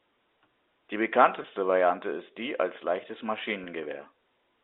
Die bekannteste Variante ist die als leichtes Maschinengewehr.